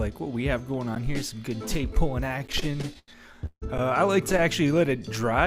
like what we have going on here, some good tape pulling action. Uh, I like to actually let it dry.